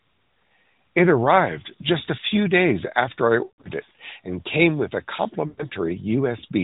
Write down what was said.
It arrived just a few days after I ordered it, and came with a complementary USB